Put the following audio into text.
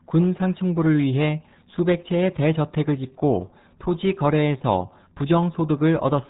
군 상층부를 위해 수백 채의 대저택을 짓고 토지 거래에서 부정소득을